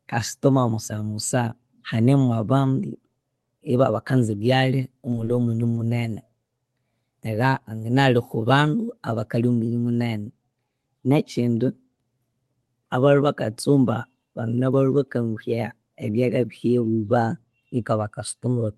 kasitoma musamusa hanemwabandi ibabakanza ebyalya mulimunyu munene era nganaba inalhi okwa bandu abakalya omunyu munene. Nekyindi abalhwe bakatsumba banganabya balhwe bakangughe ebyalya bihye lhuba niko abakasithoma